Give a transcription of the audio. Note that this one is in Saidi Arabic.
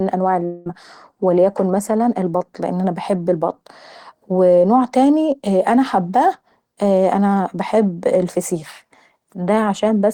أنواع اللحمة. وليكن مثلا البط لان انا باحب البط. ونوع تاناي انا حباه، فانا باحب الفسيخ، ودا عشان